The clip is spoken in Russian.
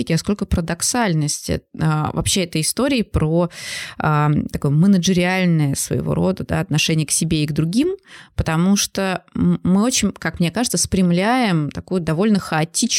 а сколько парадоксальности а, вообще этой истории про а, такое менеджериальное своего рода да, отношение к себе и к другим, потому что мы очень, как мне кажется, спрямляем такую довольно хаотичную